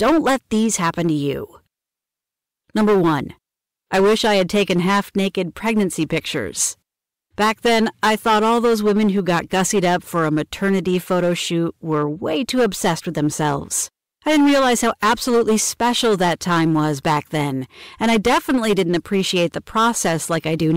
Don't let these happen to you. Number one, I wish I had taken half naked pregnancy pictures. Back then, I thought all those women who got gussied up for a maternity photo shoot were way too obsessed with themselves. I didn't realize how absolutely special that time was back then, and I definitely didn't appreciate the process like I do